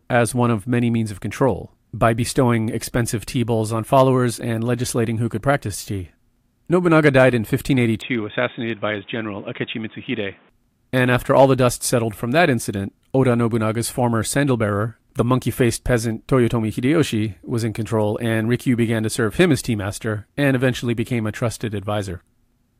as one of many means of control, by bestowing expensive tea bowls on followers and legislating who could practice tea. Nobunaga died in 1582, assassinated by his general, Akechi Mitsuhide. And after all the dust settled from that incident, Oda Nobunaga's former sandal bearer, the monkey faced peasant Toyotomi Hideyoshi, was in control, and Rikyu began to serve him as tea master and eventually became a trusted advisor.